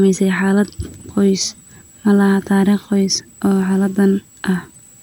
saamaysay xaalad qoys ma laha taariikh qoys oo xaaladdan ah.